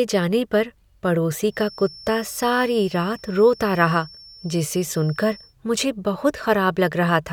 जाने पर पड़ोसी का कुत्ता सारी रात रोता रहा जिसे सुनकर मुझे बहुत खराब लग रहा